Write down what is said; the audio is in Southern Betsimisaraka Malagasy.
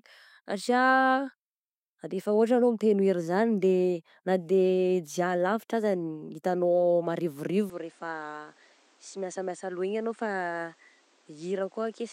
my satria rehefa ohatra hoe mitegno hira zany de na de dià labitra aza hitanao marivorivo rehefa sy miasamiasa loha igny anao fa hira koa akesy